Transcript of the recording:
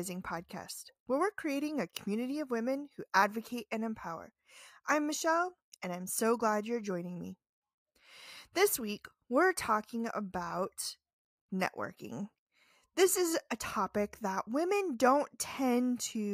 podcast, where we're creating a community of women who advocate and empower. I'm Michelle, and I'm so glad you're joining me. This week, we're talking about networking. This is a topic that women don't tend to